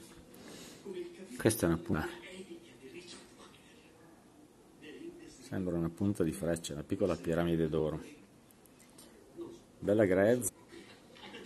questa è una punta sembra una punta di freccia, una piccola piramide d'oro, bella grezza,